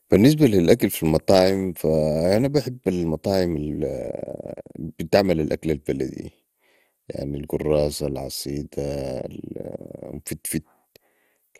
بي النسبة لي الاكل في المطاعم أنا بحب المطاعم البتعمل الاكل البلدي يعني القراصه العصيده ام فتفت